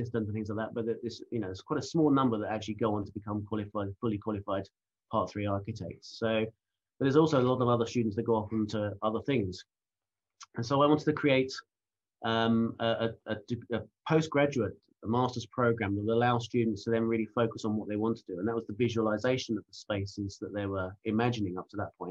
assistant and things like that. But it's you know it's quite a small number that actually go on to become qualified, fully qualified part three architects. So but there's also a lot of other students that go off into other things. And so I wanted to create um, a, a, a, postgraduate a master's program that would allow students to then really focus on what they want to do. And that was the visualization of the spaces that they were imagining up to that point